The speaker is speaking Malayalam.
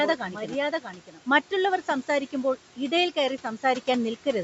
മര്യാദ കാണിക്കണം; മറ്റുള്ളവർ സംസാരിക്കുമ്പോൾ ഇടയിൽ കയറി സംസാരിക്കാൻ നിൽക്കരുത്.